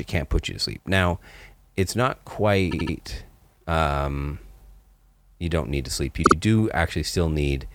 can't put you to sleep. Now, it's not quite um, you don't need to sleep. You do actually still need